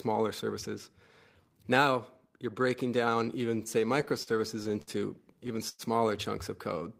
smaller services. Now you're breaking down even, say, microservices into even smaller chunks of code.